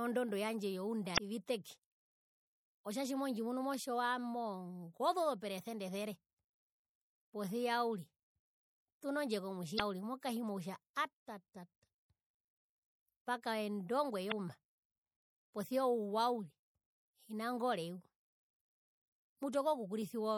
nondondo yandje youndandi viteki otja tjimondjimunu motja owami ongozu ozo peresende esere posia uriri tuna ondje komutjira uriri mokahimwa kutja atatata pakaenda ongwe yo puma, posia ouwa uriri hina ngore uri mutu okokurisiwa